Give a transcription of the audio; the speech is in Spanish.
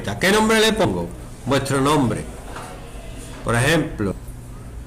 ¿Qué nombre le pongo? Vuestro nombre. Por ejemplo.